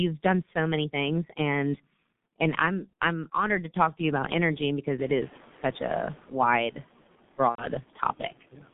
You've done so many things and and I'm I'm honored to talk to you about energy because it is such a wide, broad topic. Yes.